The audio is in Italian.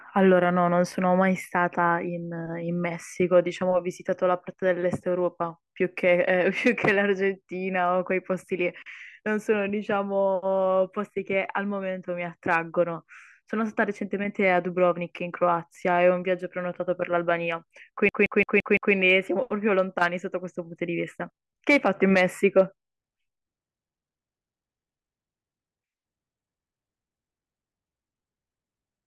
Allora, no, non sono mai stata in, in Messico, diciamo, ho visitato la parte dell'Est Europa più che, eh, più che l'Argentina o quei posti lì. Non sono, diciamo, posti che al momento mi attraggono. Sono stata recentemente a Dubrovnik in Croazia e ho un viaggio prenotato per l'Albania, quindi siamo proprio lontani sotto questo punto di vista. Che hai fatto in Messico?